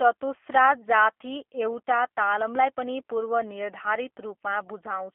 चतुस्रा जाथी एउटा तालमलाई पनि पूर्वनिर्धारित रूपमा बुझाउँछ।